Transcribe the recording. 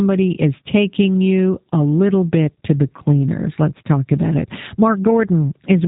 somebody is taking you a little bit to the cleaners. Let's talk about it. Mark Gordon is